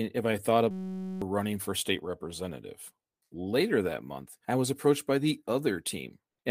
if I thought running for state representative. Later that month, I was approached by the other team,